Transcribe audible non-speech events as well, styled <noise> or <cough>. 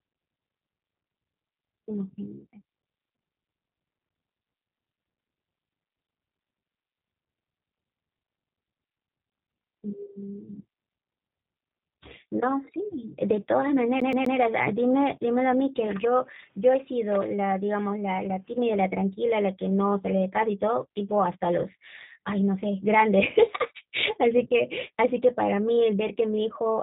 Imagínate. Mm. No, sí, de todas maneras, ah, dime, dímelo a mí que yo, yo he sido la, digamos, la, la tímida, la tranquila, la que no sale de casa y todo, tipo hasta los, ay, no sé, grandes. <laughs> Así que, así que para mí el ver que mi hijo